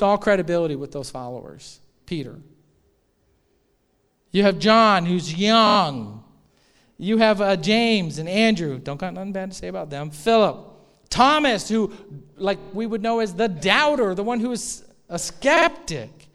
all credibility with those followers. Peter. You have John, who's young. You have uh, James and Andrew. Don't got nothing bad to say about them. Philip. Thomas, who, like we would know as the doubter, the one who is a skeptic.